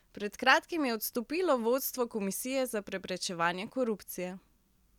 Pred kratkim je odstopilo vodstvo Komisije za preprečevanje korupcije.